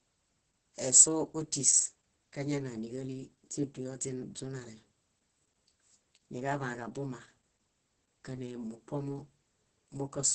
eso ótis kañana níġalii źiduyo źi- źunale, niġaḃaġabuma káne mupuomo mókasoora,